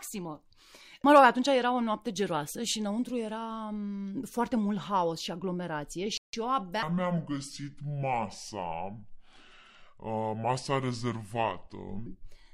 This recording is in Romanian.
maximă. Mă rog, atunci era o noapte geroasă și înăuntru era mm, foarte mult haos și aglomerație și eu abia mi-am găsit masa, uh, masa rezervată.